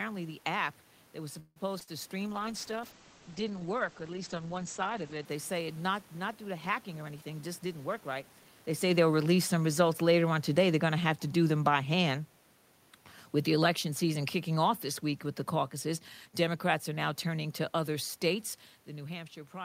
Apparently, the app that was supposed to streamline stuff didn't work, at least on one side of it. They say it not not due to hacking or anything, just didn't work right. They say they'll release some results later on today. They're going to have to do them by hand. With the election season kicking off this week with the caucuses, Democrats are now turning to other states. The New Hampshire